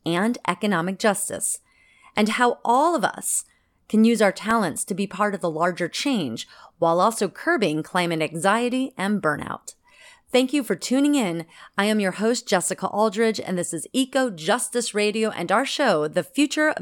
and economic justice and how all of us can use our talents to be part of the larger change while also curbing climate anxiety and burnout. Thank you for tuning in. I am your host, Jessica Aldridge, and this is Eco Justice Radio and our show, The Future of